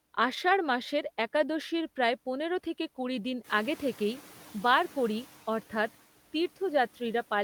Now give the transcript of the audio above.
আষাঢ় মাসের একাদশীর প্রায় পনেরো থেকে কুড়ি দিন আগে থেকেই, বারকরী অর্থাৎ তীর্থযাত্রীরা